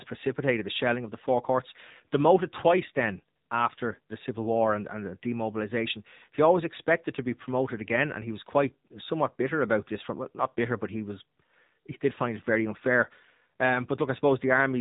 precipitated the shelling of the Four Courts. Demoted twice then after the Civil War and, and the demobilisation. He always expected to be promoted again, and he was quite somewhat bitter about this. From well, not bitter, but he was he did find it very unfair. Um, but look, I suppose the army's